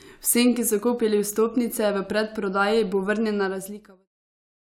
Vsem, ki so kupili vstopnice v predprodaji, bo vrnjena razlika v cenah.